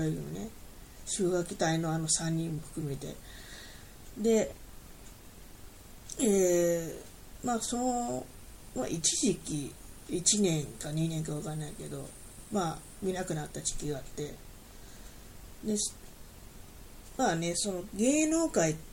るよね修学隊のあの3人も含めてで、えー、まあその、まあ、一時期1年か2年か分かんないけどまあ見なくなった時期があってでまあねその芸能界